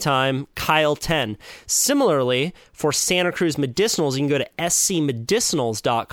time, Kyle10. Similarly, for Santa Cruz Medicinals, you can go to scmedicinals.com